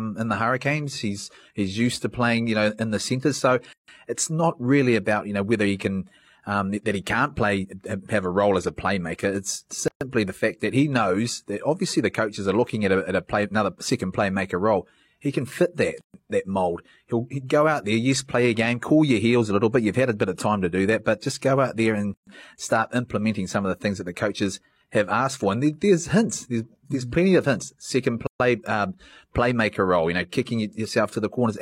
in the Hurricanes, he's he's used to playing you know in the centres. So, it's not really about you know whether he can um, that he can't play have a role as a playmaker. It's simply the fact that he knows that obviously the coaches are looking at, a, at a play, another second playmaker role. He can fit that that mold. He'll, he go out there, yes, play a game, cool your heels a little bit. You've had a bit of time to do that, but just go out there and start implementing some of the things that the coaches have asked for. And there's hints. There's there's mm-hmm. plenty of hints. Second play um, playmaker role, you know, kicking yourself to the corners